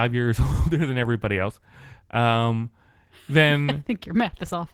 years older than everybody else, um, then I think your math is off.